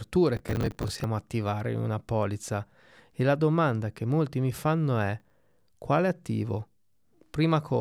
coperture che noi possiamo attivare in una polizza e la domanda che molti mi fanno è quale attivo? Prima